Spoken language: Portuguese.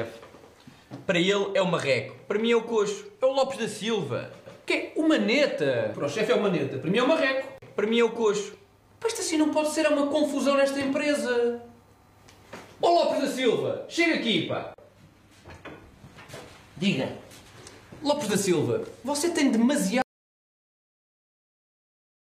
chefe? Para ele é o Marreco, para mim é o coxo. É o Lopes da Silva. Que é o Maneta. Para o chefe é o Maneta, para mim é o Marreco. Para mim é o coxo. Mas assim não pode ser, é uma confusão nesta empresa. Ó Lopes da Silva, chega aqui, pá. Diga. Lopes da Silva, você tem demasiadas